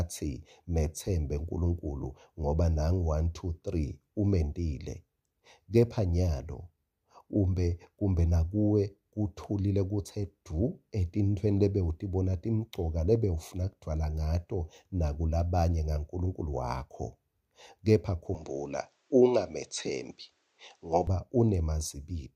lathi methembe uNkulunkulu ngoba nangu one, two, three umendile. Kepha nyalo, kumbe nakuwe kuthulile kuthe du etintweni lebewutibona timgcoka lebewufuna kudwala ngato nakulabanye ngaNkulunkulu wakho. Kepha khumbula ungamethembi ngoba unemazibithi.